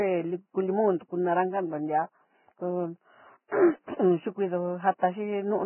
uli limón kutu naranja nanriá kú ¡u hikuidó jatá xhí nu